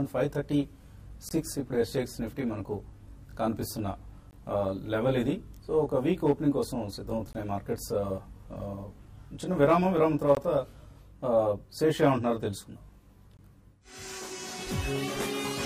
five thirty six ఇప్పుడు ఎస్టేక్స్ Nifty మనకు కనిపిస్తున్న లెవెల్ ఇది సో ఒక వీక్ ఓపెనింగ్ కోసం సిద్ధమవుతున్నాయి మార్కెట్స్ చిన్న విరామం విరామం తర్వాత శేషే ఉంటున్నారో తెలుసుకుందాం